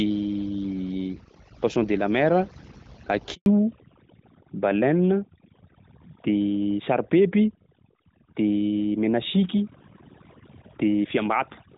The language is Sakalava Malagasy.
poisson de la mer, hakiho, baleine, de saripepy, de menasiky, de fiambato.